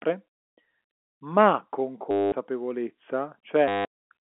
ma con consapevolezza, cioè